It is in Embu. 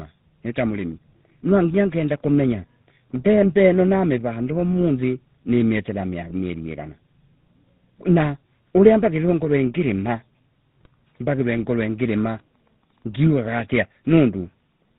nitamurimi mwanginya ningienda kumenya, mbembe ino namiranda umuthi, ni mieterera mieri igana. Na uria vatiririe gukorwa ngirima, vatiririe gukorwa ngirima ngiugaga atia. Nundu,